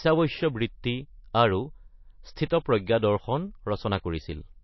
ঈশাৱস্যবৃত্তি আৰু স্থিতপ্ৰজ্ঞা দৰ্শন ৰচনা কৰিছিল।